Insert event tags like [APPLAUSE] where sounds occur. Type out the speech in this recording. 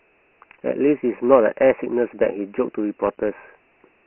[NOISE] at least it's not an air sickness bag he joked to reporters